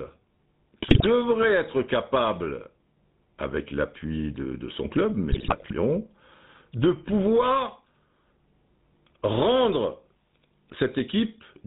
qui devrait être capable, avec l'appui de, son club, mais ils appuieront, de pouvoir rendre cette équipe